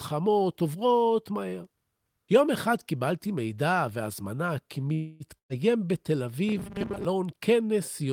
חמות עוברות מהר. יום אחד קיבלתי מידע והזמנה כי מתקיים בתל אביב במלון כנס